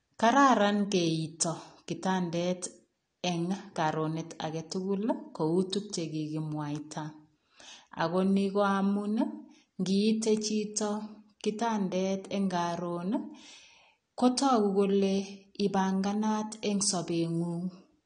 Kararan keitaah kitandeet eng karoneet age tugul ii ko uu ole kikimwaita ago Mii ko amuun ngiite chitoo kitandeet eng karoon ii kotaguu kole ipanganaat eng sabet nguung.